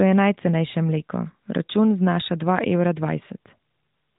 je najcenejše mleko, račun znaša dva evra dvajset.